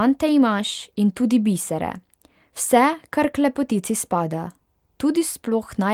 imaš in tudi bisere, vse, kar k lepotici spada, tudi sploh